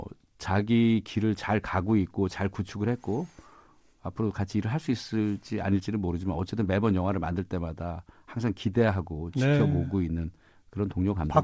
자기 길을 잘 가고 있고 잘 구축을 했고 앞으로 같이 일을 할 수 있을지 아닐지는 모르지만 어쨌든 매번 영화를 만들 때마다 항상 기대하고 네. 지켜보고 네. 있는 그런 동료 감독이죠.